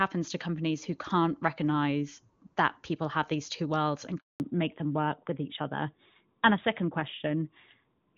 happens to companies who can't recognize that people have these two worlds and can't make them work with each other? And a second question